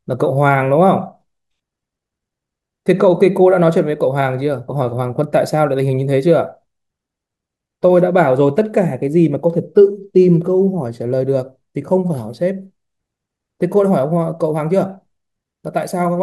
là cậu Hoàng đúng không? Thế cậu cái cô đã nói chuyện với cậu Hoàng chưa? Cậu hỏi cậu Hoàng Quân tại sao lại tình hình như thế chưa? Tôi đã bảo rồi tất cả cái gì mà có thể tự tìm câu hỏi trả lời được thì không phải hỏi sếp. Thế cô đã hỏi ông Hoàng- cậu Hoàng chưa? Là tại sao các